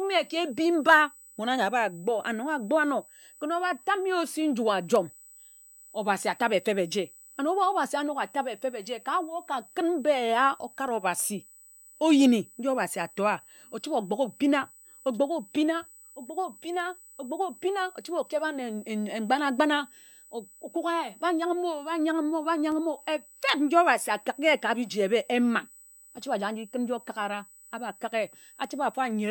anyor aba gbo ano ken oba tam ye osi nju ayom obhasi atabe efebe eje and obhasi anok atabe efebe eje ka ye oka kun mba eya okare obasi oyin nyi obhasi atoa ochibi okpok obina okpok obina okpōk obinā okpōk obinā ochibe nne nnkpa-a-gbana okuk a ye ba yan gim o ba yan gim o ba yan gim o efeb nyi obhasi okak e ye ka biji ébe eman ochiba oji kun nji okakara aba kak ye achibe afo ānyera